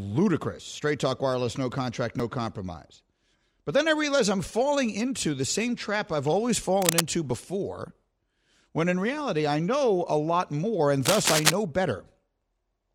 ludicrous. Straight talk wireless, no contract, no compromise. But then I realize I'm falling into the same trap I've always fallen into before, when in reality I know a lot more, and thus I know better.